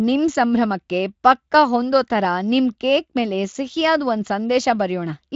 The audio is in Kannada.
ನಿಮ್ ಸಂಭ್ರಮಕ್ಕೆ ಪಕ್ಕಾ ಹೊಂದೋ ಥರ ನಿಮ್ ಕೇಕ್ ಮೇಲೆ ಸಿಹಿಯಾದ್‌ ಒಂದ್ ಸಂದೇಶ ಬರ್ಯೋಣ